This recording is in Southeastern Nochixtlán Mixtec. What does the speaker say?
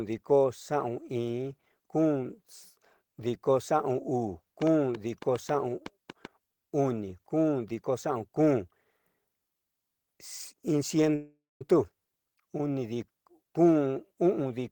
diko xaon iin, kon diko xaon uu, kon diko xaon oni, kon diko xaon o'on, iin ciento kom diko, kom o'on